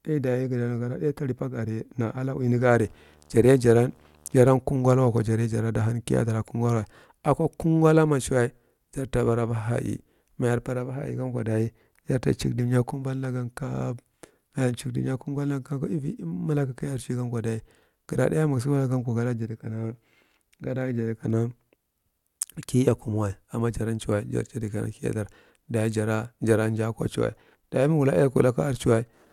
Dai dayi gadanu kana dai talipak arye na alauini ga are, jarya jaran, jaran kungalwakwo jarye jaranda han kiyadar akwa kungawa. Akwa kungallanma cuwa, jarta baraba hai, mayar baraba hai gankwa dayi jartamcibdi munya kungaldan kamwa imi malaak kayasigankwa dayi gara ɗai magsa wulangankwa gada jad kana, gadajadi kana mth ki eya kumawa. Amma jaran cuwa, jar jadi kana kiyadar. Dayi jara, jara njai akwa cuwa dayi magwula eyakulaka ar cuwa,